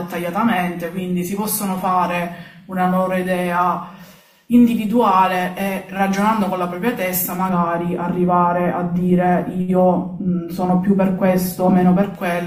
dettagliatamente, quindi si possono fare una loro idea individuale e ragionando con la propria testa magari arrivare a dire io mh, sono più per questo, meno per